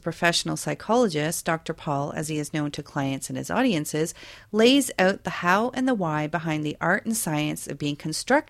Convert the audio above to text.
professional psychologist, Dr. Paul, as he is known to clients and his audiences, lays out the how and the why behind the art and science of being constructive